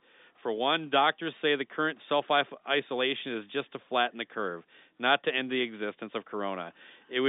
For one, doctors say the current self isolation is just to flatten the curve, not to end the existence of corona. It